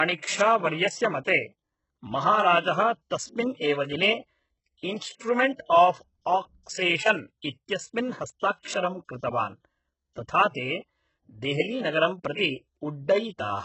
माणिक् शा वर्यस्य मते, महाराजः तस्मिन् एव दिने इन्स्ट्रुमेण्ट् आफ् आक्सेषन् इत्यस्मिन् हस्ताक्षरं कृतवान्, तथा ते देहलीनगरं प्रति उड्डयिताः।